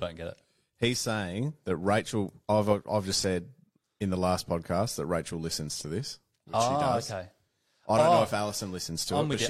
don't get it. He's saying that Rachel. I've I've just said in the last podcast that Rachel listens to this, which she ah, does. okay. I don't know oh. if Alison listens to I'm it, because but